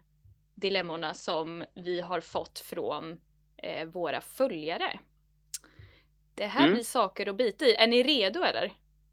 dilemmorna som vi har fått från eh, våra följare. Det här mm. blir saker att bita i. Är ni redo eller?